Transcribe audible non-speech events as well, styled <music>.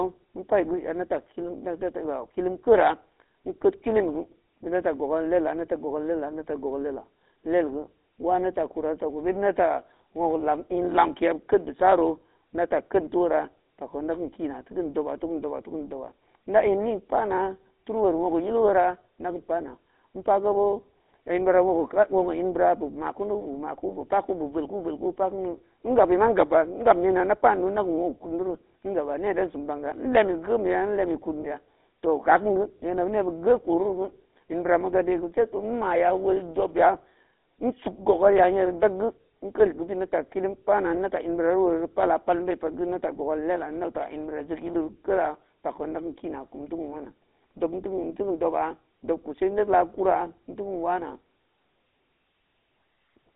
in pai geu yan ida ta kilim <hesitation> kilim keura in keid kili mi geu in data gogari lelah-in data gogari lelah-in data gogari lelah in leligeu wa ndata kura ba ko bid idata woogeu lam in lam keya ked beu saru indata keidn du wora bokoh in dakina tikiil doba-tikin doba tikin doba in da in ning pana <hesitation> turu wuri woogeu yilu wora ma kein pana in pa ga bo in beura woogeu ka woogeu in beura beu ma kunu-beu pa kundo in gabeu ma in gabba in gab nena in da keu woogeu kudn dun in gaba ne dansi banga in lemi geun beya in lemi kudnbeya tooh ka’a kin geu nena <unintelligible> geu kum diri geu in beura meu gab yegeu jek in maya wol dobya in sug goga riya yeri dag geu in keuri geu bid indata kilim pana idata in beurari woreuri pala-pal in bei pad bid in data gogari lela in dauta iin beura jig yilu ru keura boko indakeun kina kum in teukin wana dab teu kin teu kin doba-dob kud ce inda laah kura in teu kein wana